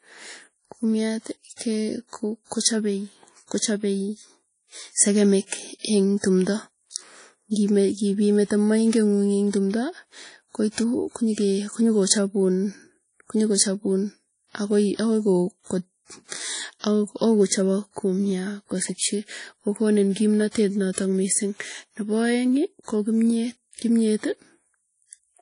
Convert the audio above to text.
kumyat kochopei sekemik eng tumdo. Ngipimete moinet ng'uung ing tumdo kokonyukochapu, akoi kochpok kumyat kosikchi ko konin kimnatet natok misiing. Nepo aeng ko kimyet, kimyeti